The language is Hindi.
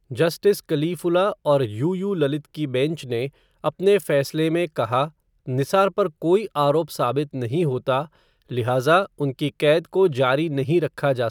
जस्टिस कलीफ़ुला और यूयू ललित की बेंच ने, अपने फ़ैसले में कहा, निसार पर कोई आरोप साबित नहीं होता, लिहाज़ा, उनकी क़ैद को जारी नहीं रखा जा